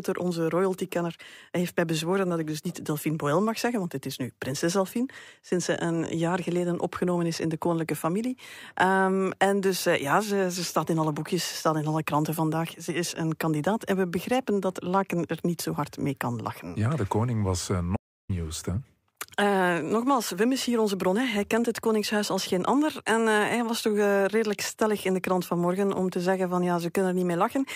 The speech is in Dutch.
onze royalty-kenner, heeft mij bezworen dat ik dus niet Delphine Boel mag zeggen, want dit is nu prinses Delphine, sinds ze een jaar geleden opgenomen is in de koninklijke familie. Ehm, en dus eh, ja, ze, ze, staat in alle boekjes, staat in alle kranten vandaag. Ze is een kandidaat en we begrijpen dat Laken er niet zo hard mee kan lachen. Ja, de koning was eh, not amused, hè? Eh, nogmaals, Wim is hier onze bron. Hè. Hij kent het Koningshuis als geen ander. En eh, hij was toch eh, redelijk stellig in de krant vanmorgen om te zeggen van ja, ze kunnen er niet mee lachen.